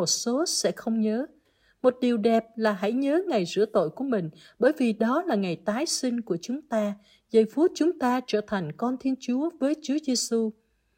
số sẽ không nhớ. Một điều đẹp là hãy nhớ ngày rửa tội của mình, bởi vì đó là ngày tái sinh của chúng ta, giây phút chúng ta trở thành con Thiên Chúa với Chúa Giêsu.